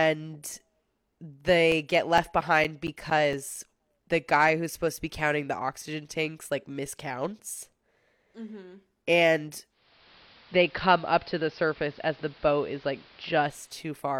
And they get left behind because the guy who's supposed to be counting the oxygen tanks like miscounts. Mm-hmm. And they come up to the surface as the boat is like just too far